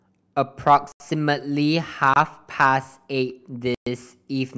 approximately half past eight this